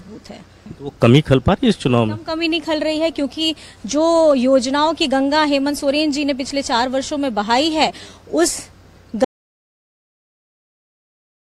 मजबूत है तो वो कमी खल पा रही है इस चुनाव में कमी नहीं खल रही है क्योंकि जो योजनाओं की गंगा हेमंत सोरेन जी ने पिछले चार वर्षों में बहाई है उस जनता